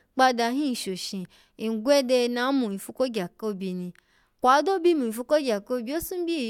kpada shoshingwede a mun ifu kogya ko obi ni kwado bi mun ifu kogya ko obi lo sun bi